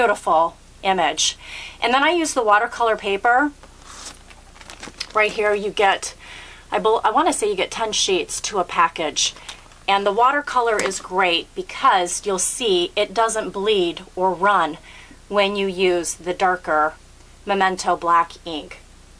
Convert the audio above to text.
beautiful image and then I use the watercolor paper right here you get I, I want to say you get 10 sheets to a package and the watercolor is great because you'll see it doesn't bleed or run when you use the darker Memento Black ink.